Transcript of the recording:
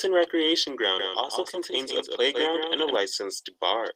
and Recreation ground also contains a playground and a licensed bar.